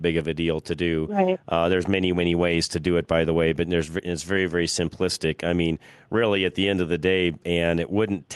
big of a deal to do. Right. Uh, there's many many ways to do it, by the way, but there's it's very very simplistic. I mean, really at the end of the day, and it wouldn't